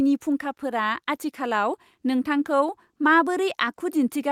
आयनि फुंखाफोरा आथिखालाव नोंथांखौ माबोरै आखु दिन्थिगासिनो